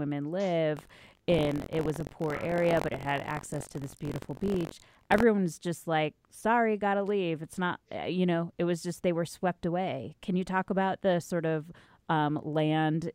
women live. In it was a poor area, but it had access to this beautiful beach. Everyone's just like, "Sorry, gotta leave." It's not, eh, you know, it was just they were swept away. Can you talk about the sort of um, land